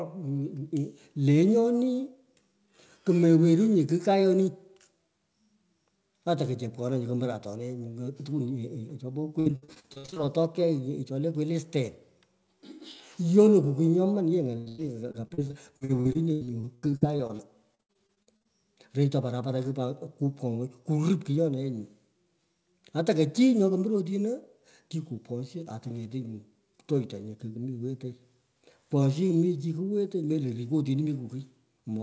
lenyoni kumewerunge kigh kayoni. ate ko chepkano nyo kimurei atoni tukwer chopo suratoike. chole kwilisten. Yono kukiy nyoman yee ngålechoni kabisaa me werenye nyu kigh kayona. Roytoi parapara kigh pat kupkong'oi kurip kyona. Yee nguu. Ata ko chi nyo komoroy otino kikopkonsho ating'eti nyo terchtanyi akmi wetoi. Pkonshiyi mi chi kiwetoi melo. rikui otini mi kukiy ombowolo